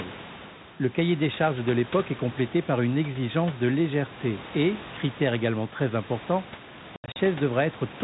Le cahier des charges de l'époque est complété par une exigence de légèreté et, critère également très important, la chaise devra être